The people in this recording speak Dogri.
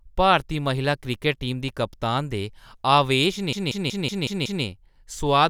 भारती महिला क्रिकट टीम दी कप्तान दे आवेश ने सोआद